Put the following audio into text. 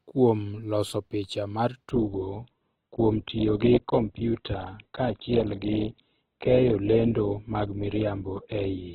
kuom loso picha mar tugo kuom tiyo gi komputa kaachiel gi keyo lendo mag miriambo e